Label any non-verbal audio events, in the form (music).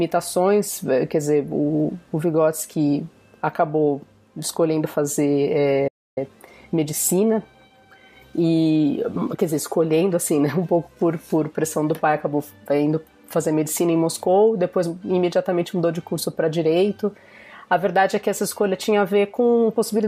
limitações, é, quer dizer, o, o Vygotsky acabou escolhendo fazer é, medicina e quer dizer escolhendo assim né, (laughs) um pouco por, por pressão do pai acabou indo fazer medicina em Moscou depois imediatamente mudou de curso para direito a verdade é que essa escolha tinha a ver com possibilidade